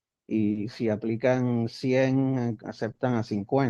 Y si aplican 100, aceptan a 50.